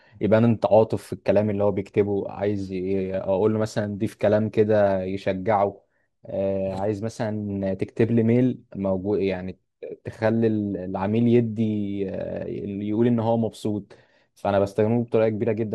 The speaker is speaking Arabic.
يبان التعاطف في الكلام اللي هو بيكتبه عايز ي- اقول له مثلا ضيف كلام كده يشجعه آه، عايز مثلا تكتب لي ميل موجود يعني تخلي ال- العميل يدي آه، يقول ان هو مبسوط فانا بستخدمه بطريقه كبيره جدا